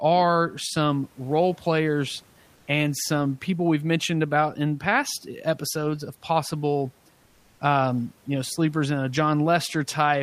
are some role players and some people we've mentioned about in past episodes of possible, um, you know, sleepers in a Jon Lester type,